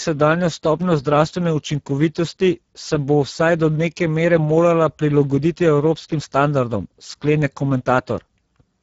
sedanjo stopnjo zdravstvene učinkovitosti, se bo vsaj do neke mere morala prilagoditi evropskim standardom, sklene komentator.